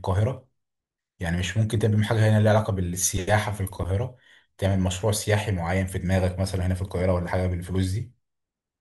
القاهره يعني مش ممكن تعمل حاجة هنا لها علاقة بالسياحة في القاهرة تعمل مشروع سياحي معين في دماغك مثلا هنا في القاهرة ولا حاجة بالفلوس دي